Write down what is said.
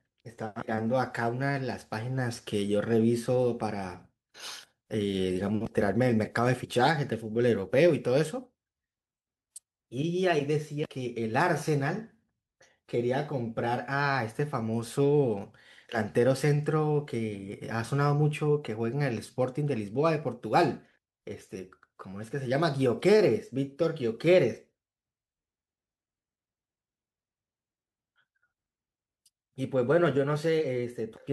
estaba mirando acá una de las páginas que yo reviso para, eh, digamos, enterarme del mercado de fichajes de fútbol europeo y todo eso. Y ahí decía que el Arsenal quería comprar a este famoso delantero centro que ha sonado mucho, que juega en el Sporting de Lisboa de Portugal. Este, ¿cómo es que se llama? Gyökeres, Víctor Gyökeres. Y pues bueno, yo no sé, este, tú